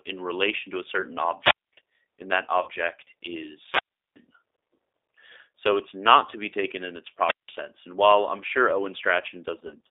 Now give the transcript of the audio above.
in relation to a certain object, and that object is So it's not to be taken in its proper sense. And while I'm sure Owen Strachan doesn't